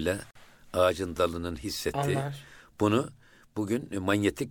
bile ağacın dalının hissettiği. Anlar. Bunu bugün manyetik